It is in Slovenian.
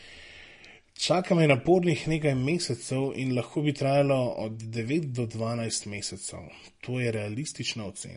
Čaka me napornih nekaj mesecev in lahko bi trajalo od devet do dvanajst mesecev, to je realistična ocena.